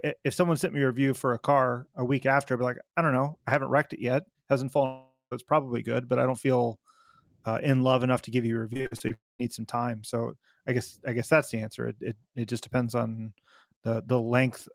if someone sent me a review for a car a week after, I'd be like, I don't know, I haven't wrecked it yet, hasn't fallen it's probably good, but I don't feel uh, in love enough to give you a review. So you need some time. So I guess I guess that's the answer. It it, it just depends on the the length